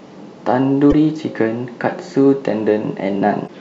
Tandoori Chicken Katsu Tendon and Naan